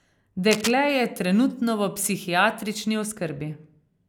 Dekle je trenutno v psihiatrični oskrbi.